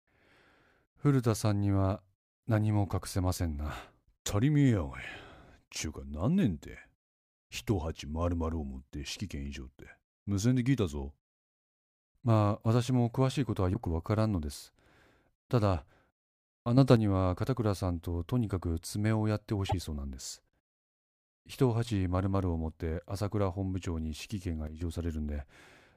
古田さんには何も隠せませんな。足りみえやがい。ちゅうか何年って。一鉢丸々を持って指揮権以上って。無線で聞いたぞ。まあ、私も詳しいことはよくわからんのです。ただ、あなたには片倉さんととにかく爪をやってほしいそうなんです。一鉢丸々を持って朝倉本部長に指揮権が移譲されるんで、